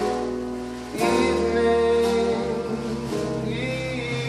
Evening, evening